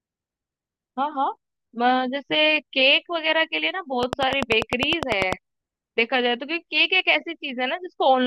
हाँ हाँ म- जैसे केक वगैरह के लिए ना बहुत सारी बेकरीज है देखा जाए तो क्योंकि केक एक ऐसी चीज है ना जिसको